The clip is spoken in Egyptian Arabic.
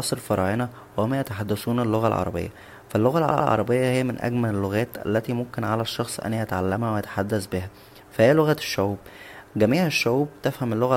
عصر الفراعنه وهم يتحدثون اللغه العربيه فاللغه العربيه هى من اجمل اللغات التى ممكن على الشخص ان يتعلمها وان يتحدث بها فهى لغة الشعوب جميع الشعوب تفهم اللغة